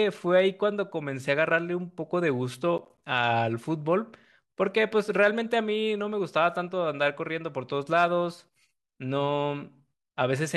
fue ahí cuando comencé a agarrarle un poco de gusto al fútbol, porque pues realmente a mí no me gustaba tanto andar corriendo por todos lados, no, a veces